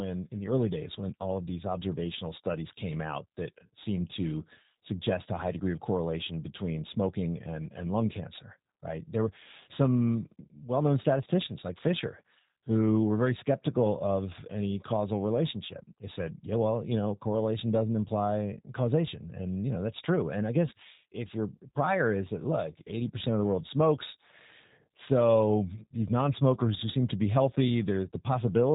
when in the early days, when all of these observational studies came out that seemed to suggest a high degree of correlation between smoking and, and lung cancer, right? There were some well known statisticians like Fisher who were very skeptical of any causal relationship. They said, yeah, well, you know, correlation doesn't imply causation. And, you know, that's true. And I guess if your prior is that, look, 80% of the world smokes, so these non-smokers who seem to be healthy, there's the possibility